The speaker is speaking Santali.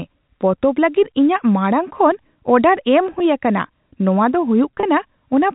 ! ᱯᱚᱛᱚᱵ ᱞᱟᱹᱜᱤᱫ ᱤᱧᱟᱹᱜ ᱢᱟᱲᱟᱝ ᱠᱷᱚᱱ ᱚᱰᱟᱨ ᱮᱢ ᱦᱩᱭ ᱟᱠᱟᱱᱟ ᱾ ᱱᱚᱶᱟ ᱫᱚ ᱦᱩᱭᱩᱜ ᱠᱟᱱᱟ ᱚᱱᱟ